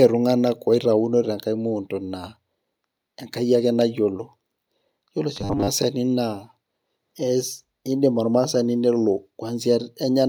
tunganak oitauna tenkae muundo naa Enkai ake nayiolo, iyiolo oshi olmaasani naa ees idim olmaasani nelo, kuansia enya